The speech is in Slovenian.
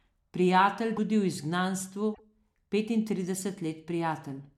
Prijatelj tudi v izgnanstvu, petintrideset let prijatelj.